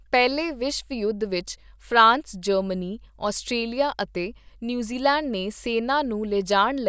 ਪਹਿਲੇ ਵਿਸ਼ਵ ਯੁੱਧ ਵਿੱਚ ਫਰਾਂਸ, ਜਰਮਨੀ, ਆਸਟ੍ਰੇਲੀਆ ਅਤੇ ਨਿਊਜ਼ੀਲੈਂਡ ਨੇ ਸੇੈਨਾ ਨੂੰ ਲਿਜਾਣ